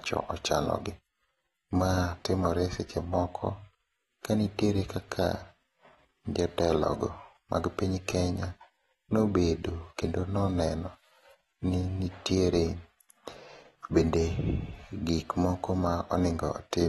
ochanogi. Ma timore sechemoko kanitiere kaka jotelogo mag piny Kenya nobedo kendo noneno ni nitiere bende gikmoko maonego tim